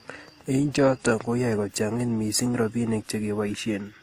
eng choto koyae kochangit mising robinik chegebaishen